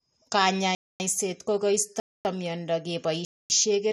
Kanyaiset ko koisto miondo kepoishe